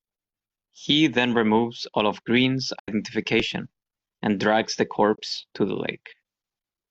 He then removes all of Greene's identification and drags the corpse to the lake.